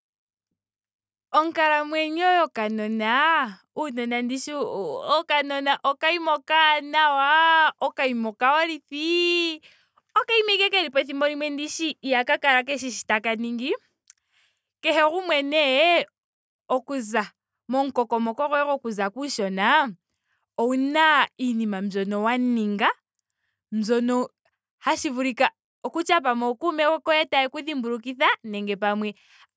Onkalamwenyo yokanona. uunona ndishi okanona okanima okaanawa. okanima okayolithi. okanima ashike kelipo. ethimbo limwe ndishi ihaka kala keshi shoka taka ningi. kehe gumwe nee okuza momukokomoko goye gokuza kuushona owuna iinima mbyoka wa ninga. nbyoka hashi vulika. kutya pamwe ookume koye tayeku dhimbulukitha nenge pamwe